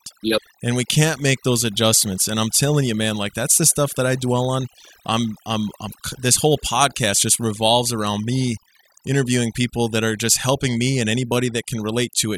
Yep. And we can't make those adjustments. And I'm telling you, man, like that's the stuff that I dwell on. I'm, I'm, I'm. This whole podcast just revolves around me interviewing people that are just helping me and anybody that can relate to it.